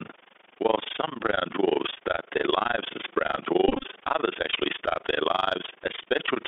While some brown dwarves start their lives as brown dwarves, others actually start their lives as spectral